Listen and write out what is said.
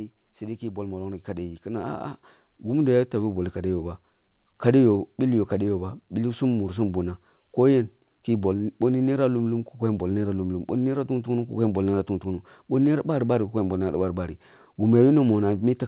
sede ki bol mollongri kade yi kanana ah ah munmudo ya tabi bol kade yoh ba, bilyo kade yoh ba, bisum mursum bunna. Ko yen bisa bol bini naira lum lum kusu bol naira lum lum, bini naira tungnung tungnung ki koyen bol naira tungnung tungnung bīni naira bari bari ki koyen bol naira bari bari gimi ya yuni monoh mih